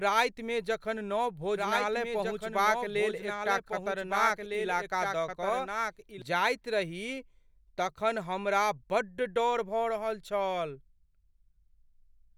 रातिमे जखन नव भोजनालय पहुँचबाक लेल एकटा खतरनाक इलाका दऽ कऽ जाइत रही तखन हमरा बड्ड डर भऽ रहल छल।